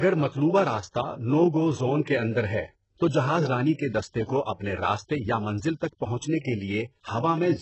اگر مطلوبہ راستہ نو گو زون کے اندر ہے، تو جہاز رانی کے دستے کو اپنے راستے یا منزل تک پہنچنے کے لیے ہوا میں